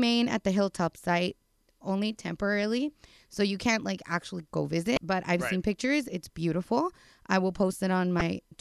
remain at the hilltop site only temporarily, so you can't like actually go visit. But I've right. seen pictures; it's beautiful. I will post it on my